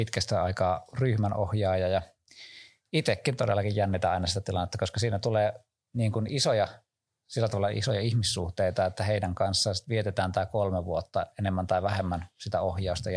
pitkästä aikaa ryhmän ohjaaja ja itsekin todellakin jännitä aina sitä tilannetta, koska siinä tulee niin kuin isoja sillä tavalla isoja ihmissuhteita, että heidän kanssaan vietetään tämä kolme vuotta enemmän tai vähemmän sitä ohjausta